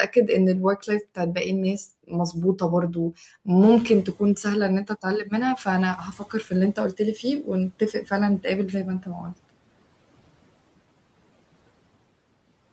تتأكد إن الورك لايف بتاعت باقي الناس مظبوطة برضو ممكن تكون سهلة إن أنت تتعلم منها فأنا هفكر في اللي أنت قلت لي فيه ونتفق فعلا نتقابل زي ما أنت ما قلت